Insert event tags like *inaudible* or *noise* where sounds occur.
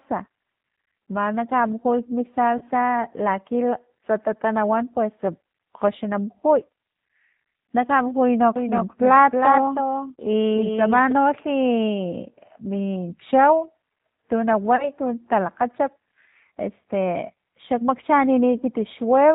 man na kamujuy min salsa laki tsatata na wan kuesa kgox na mujuy, na ka mujuy nok min plato i tsamalhi min chau, tu na way tu talakgachup "este" *hesitation* xak makchanini ekit xhuevo